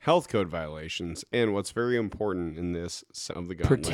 health code violations, and what's very important in this section of the government